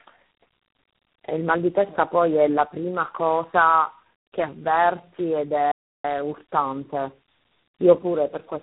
E il mal di testa poi è la prima cosa che avverti ed è urtante. Io pure per questo